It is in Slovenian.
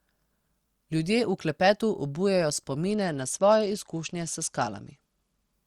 Ljudje v klepetu obujajo spomine na svoje izkušnje s skalami.